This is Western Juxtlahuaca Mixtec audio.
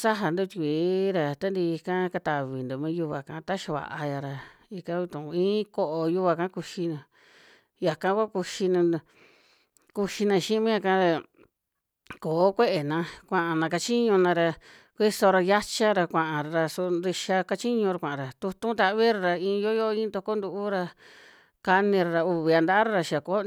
sasajantu tikui ra tantii ika katavintu mi yuva'ka ta xa va'aya ra ika vituu, iin ko'o yuva'ka kuxi, yaka kua kuxi na- na, kuxina xii mi yaka a koó kuena kuana kachiñuna ra kuisora yacha ra, kuara ra su ntixia kachiñura kuaara, tu'utu tavira ra iin yo yo iin toko ntu'u ra kanira ra, uvia ntaara ra xia kooni